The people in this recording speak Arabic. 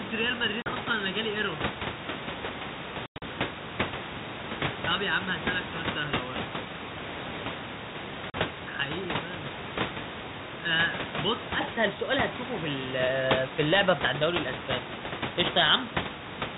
ريال مدريد اصلا انا جالي ايرور طب يا عم هسألك سؤال سهل اهو يا اسطى حقيقي فعلا آه بص اسهل سؤال هتشوفه في ال- في اللعبه بتاع الدوري الاسباني قشطه يا عم